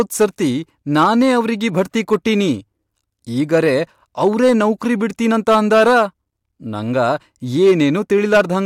ಹೋದ್ ಸರ್ತಿ ನಾನೇ ಅವ್ರಿಗಿ ಭಡ್ತಿ ಕೊಟ್ಟಿನಿ, ಈಗರೆ ಅವ್ರೇ ನೌಕ್ರಿ ಬಿಡ್ತೀನಂತ ಅಂದಾರ, ನಂಗ ಏನೇನೂ ತಿಳೀಲಾರ್ದ್ಹಂಗಾಗ್ಯಾದ.